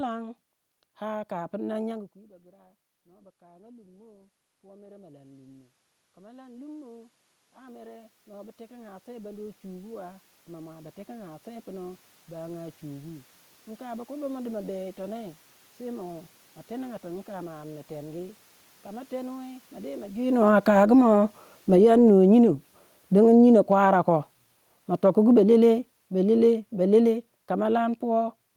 kilan ar- kapun nyangu kwi ba gira no ba kaga lummo po mere ma lan lummo. Ka ma lan lummo ar mere nuwa bu tekenga sei bano chuguwa pina mwa ba tekenga sei puno baga chugu nka ba kobo mo di ma be yi tonoi sai mo- ma tenenga yirti ma amna tengu. Ka ma tenuwei ma de jwinuwei a kagimo ma nyanwei nyinoh digin nyinoh kwara ko ma tokugu balele balele balele kama lan poh ma